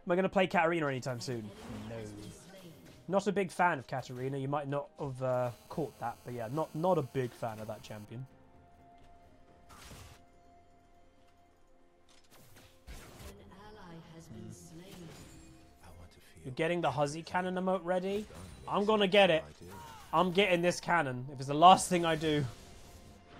Am I going to play Katarina anytime soon? Not a big fan of Katarina. You might not have uh, caught that, but yeah, not, not a big fan of that champion. You're getting the Huzzy cannon emote ready? I'm gonna get it. I'm getting this cannon, if it's the last thing I do.